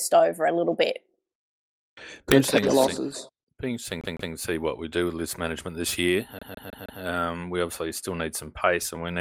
over a little bit. interesting, losses. interesting to see what we do with list management this year. Um, we obviously still need some pace, and we need